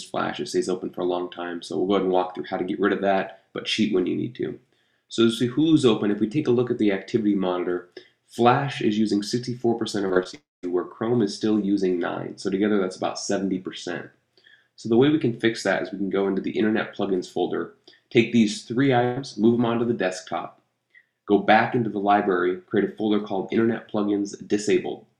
Flash, it stays open for a long time. So we'll go ahead and walk through how to get rid of that, but cheat when you need to. So to see who's open, if we take a look at the activity monitor, Flash is using 64% of our CPU, where Chrome is still using 9. So together that's about 70%. So the way we can fix that is we can go into the Internet Plugins folder, Take these three items, move them onto the desktop, go back into the library, create a folder called Internet Plugins Disabled.